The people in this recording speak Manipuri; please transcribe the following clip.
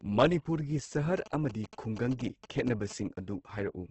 ꯃꯅꯤꯄꯨꯔꯒꯤ ꯁꯍꯔ ꯑꯃꯗꯤ ꯈꯨꯡꯒꯪꯒꯤ ꯈꯦꯠꯅꯕꯁꯤꯡ ꯑꯗꯨ ꯍꯥꯏꯔꯛꯎ꯫